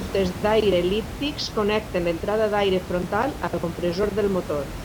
conductes d'aire el·líptics connecten l'entrada d'aire frontal al compressor del motor.